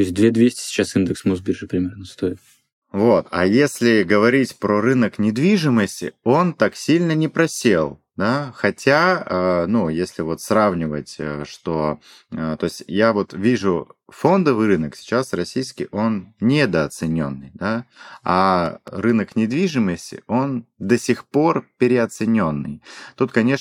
есть 2200 сейчас индекс Мосбиржи примерно стоит. Вот. А если говорить про рынок недвижимости, он так сильно не просел. Да? Хотя, э, ну, если вот сравнивать, э, что... Э, то есть я вот вижу фондовый рынок сейчас российский, он недооцененный, да, а рынок недвижимости, он до сих пор переоцененный. Тут, конечно,